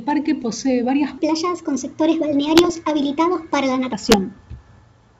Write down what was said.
parque posee varias playas con sectores balnearios habilitados para la natación.